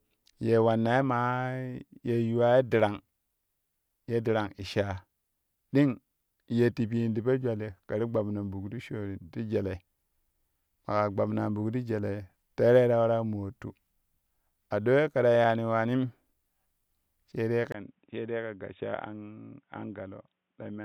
ye wanna maa ye yuwaa darang ye darang issha ɗing ye tipyiin ti po jwali gbabnou ɓuk ti shou ti jelei maƙa gbabnaan ɓuk ti jelei tere ta waraa mootu a do we kɛ ta yaani waanim sai dai kɛn sai dai kɛ gassha an galo ta me